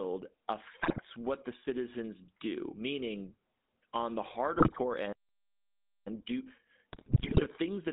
build affects what the citizens do, meaning on the harder core end, do do the things that